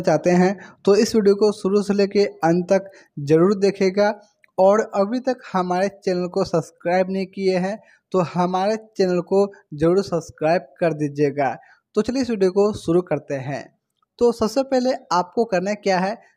चाहते हैं तो इस वीडियो को शुरू से लेकर अंत तक ज़रूर देखेगा और अभी तक हमारे चैनल को सब्सक्राइब नहीं किए हैं तो हमारे चैनल को ज़रूर सब्सक्राइब कर दीजिएगा तो चलिए इस वीडियो को शुरू करते हैं तो सबसे पहले आपको करना क्या है